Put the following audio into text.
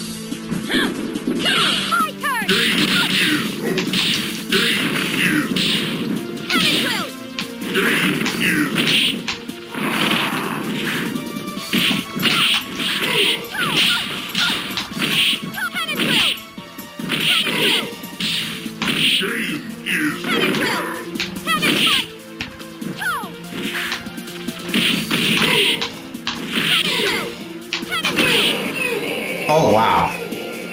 Oh, wow.